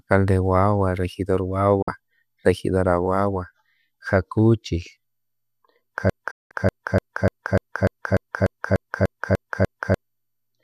alcalde wawa regidor wawa regidora wawa jacuchik